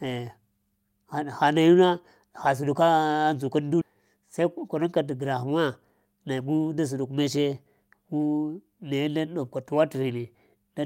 eh, ha-ha nayuna ha zəɗuka ndzukəŋ duniyu, sai koraŋka tə gragh ma naye gu da zuɗuk metse, gu naye da ɗobka tə watəv, da